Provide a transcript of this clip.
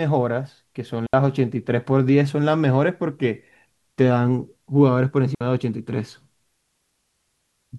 mejoras, que son las 83 por 10, son las mejores porque te dan jugadores por encima de 83.